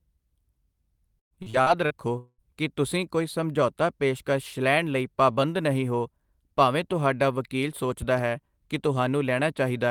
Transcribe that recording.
ਯਾਦ ਰੱਖੋ ਕਿ ਤੁਸੀਂ ਕੋਈ ਸਮਝੌਤਾ ਪੇਸ਼ਕਸ਼ ਲੈਣ ਲਈ ਪਾਬੰਦ ਨਹੀਂ ਹੋ, ਭਾਵੇਂ ਤੁਹਾਡਾ ਵਕੀਲ ਸੋਚਦਾ ਹੈ ਕਿ ਤੁਹਾਨੂੰ ਲੈਣਾ ਚਾਹੀਦਾ